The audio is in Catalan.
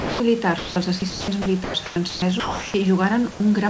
militars dels assistents militars francesos hi jugaren un gran